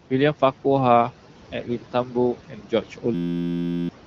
William Farquhar Edwin Thumboo and George